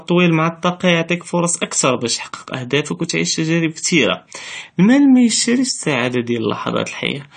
אלטוויל מע אלטאקה יעטיכ פורصא אכתר באש תחקק אחדאףכ ותעיש תג'ארב קטירה, אלמאל מישטריש אלסעדה דיאל אללחזאת אלחיה